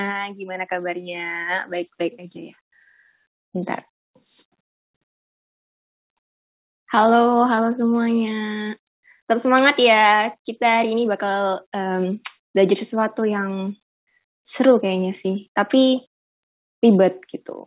gimana kabarnya? Baik-baik aja ya. Bentar. Halo, halo semuanya. Terus semangat ya. Kita hari ini bakal um, belajar sesuatu yang seru kayaknya sih tapi ribet gitu